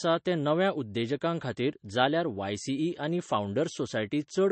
आसा तें नव्या उद्देजकांखातीर जाल्यार वाय.ई.सी. आनी फावंडर्स सोसायटी चड